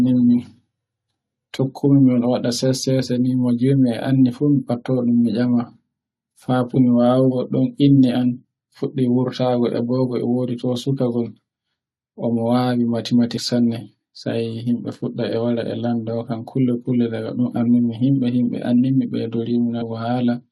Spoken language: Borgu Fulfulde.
mi, tokkonmi mi waɗa sese sese ni mu jimmi fu mi ɓatto ɗum mi ncama. fa faɗɗumi wawugo ɗon innde am, fuɗɗi wurtago e bofi am ko suka on e mo wawi Mathematics sanne. sai himɓe fuɗɗa e wara e lando kulle kulle daga ɗon anndumi himɓe himɓe anndormi ɓeydori mi nanugo hala